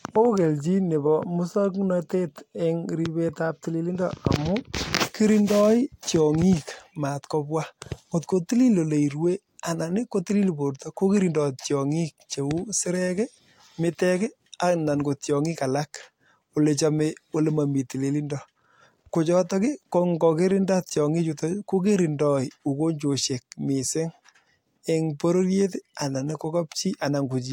ookelchin nepo muswoknotet en ripetab tililindo amun kirindo tiongik matkobwa kotko tilil ele irue anani kotilil borto ko kirindo tiongik cheu isirekii miteki alan kotiongi alak che chome ale momi tililindo kochoton kii kongokirinda tiongi chuton ii kokirindo ugonjwoshek missing en bororiet ii anan kokapchi anan ko